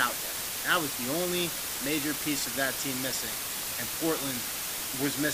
him. That was the only major piece of that team missing, and Portland was missing